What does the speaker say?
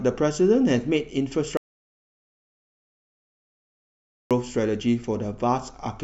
the president has made infrastructure growth strategy for the vast